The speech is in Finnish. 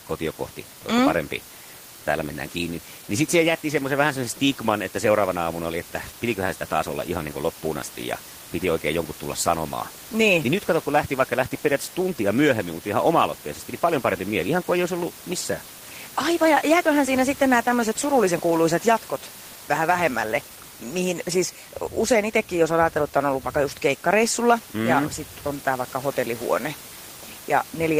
kotia kohti, tuota mm. parempi täällä mennään kiinni. Niin sitten se jätti semmoisen vähän sen stigman, että seuraavana aamuna oli, että pitiköhän sitä taas olla ihan niin kuin loppuun asti ja piti oikein jonkun tulla sanomaan. Niin. niin nyt kato, kun lähti, vaikka lähti periaatteessa tuntia myöhemmin, mutta ihan oma-aloitteisesti, niin paljon parempi mieli, ihan kuin ei olisi ollut missään. Aivan, ja jääköhän siinä sitten nämä tämmöiset surullisen kuuluiset jatkot vähän vähemmälle, mihin siis usein itsekin, jos on ajatellut, että on ollut vaikka just keikkareissulla, mm-hmm. ja sitten on tämä vaikka hotellihuone, ja neljältä